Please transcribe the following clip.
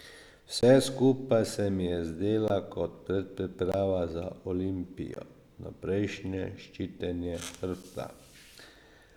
Vse skupaj se mi je zdela kot predpriprava za Olimpijo, vnaprejšnje ščitenje hrbta.